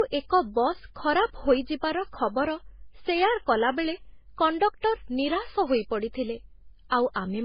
ଏକ ବସ୍ ଖରାପ ହୋଇଯିବାର ଖବର ସେୟାର୍ କଲାବେଳେ କଣ୍ଡକ୍ଟର୍ ନିରାଶ ହୋଇ ପଡ଼ିଥିଲେ, ଆଉ